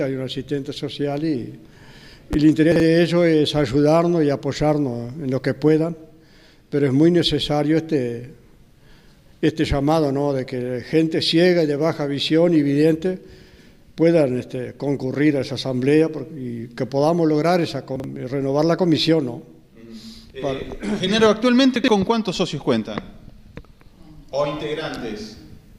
de un asistente social y, y el interés de ellos es ayudarnos y apoyarnos en lo que puedan, pero es muy necesario este, este llamado, ¿no? De que gente ciega y de baja visión y vidente puedan este, concurrir a esa asamblea y que podamos lograr esa renovar la comisión. ¿no? Eh, actualmente con cuántos socios cuentan? ¿O integrantes?